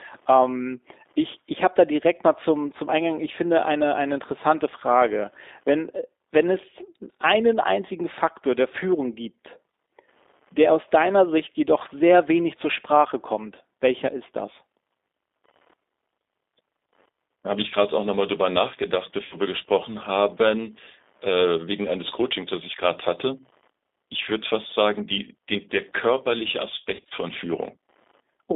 Ähm, ich ich habe da direkt mal zum, zum Eingang, ich finde eine, eine interessante Frage. Wenn, wenn es einen einzigen Faktor der Führung gibt, der aus deiner Sicht jedoch sehr wenig zur Sprache kommt, welcher ist das? Habe ich gerade auch nochmal drüber nachgedacht, bevor wir gesprochen haben, äh, wegen eines Coachings, das ich gerade hatte. Ich würde fast sagen, die, die, der körperliche Aspekt von Führung. Oh,